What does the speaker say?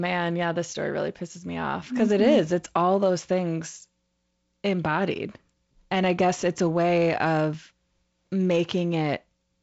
man, yeah, this story really pisses me off because mm-hmm. It's all those things embodied. And I guess it's a way of making it